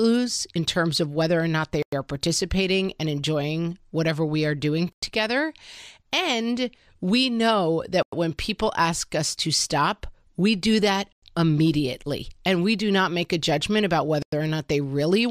clues in terms of whether or not they are participating and enjoying whatever we are doing together. And we know that when people ask us to stop, we do that immediately. And we do not make a judgment about whether or not they really